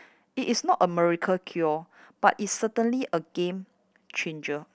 it is no America cure but it's certainly a game changer